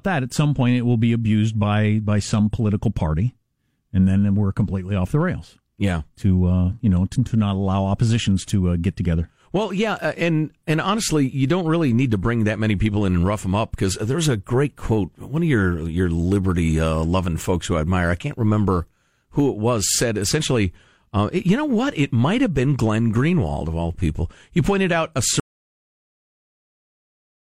that, at some point it will be abused by by some political party, and then we're completely off the rails. Yeah. To uh, you know to, to, not allow oppositions to uh, get together. Well, yeah, uh, and and honestly, you don't really need to bring that many people in and rough them up because there's a great quote. One of your your liberty uh, loving folks who I admire, I can't remember who it was, said essentially, uh, you know what? It might have been Glenn Greenwald of all people. He pointed out a obedient